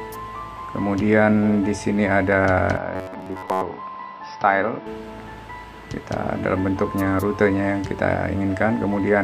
kemudian di sini ada default style kita dalam bentuknya rutenya yang kita inginkan kemudian